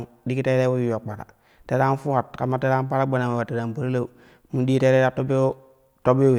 digi teerei yuyyo kpara, tere an fuwat kama tere an paragbanang ule ular tere an parilau mu dii tere ta tobyo tobyo ule,